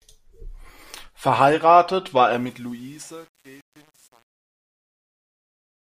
Verheiratet war er mit Luise Gräfin Seilern und Aspang.